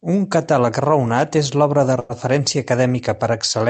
Un catàleg raonat és l'obra de referència acadèmica per